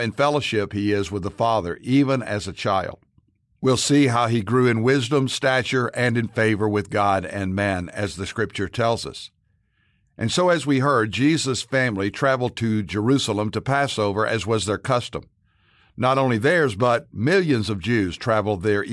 in fellowship he is with the Father, even as a child. We'll see how he grew in wisdom, stature, and in favor with God and man, as the Scripture tells us. And so, as we heard, Jesus' family traveled to Jerusalem to Passover, as was their custom. Not only theirs, but millions of Jews traveled there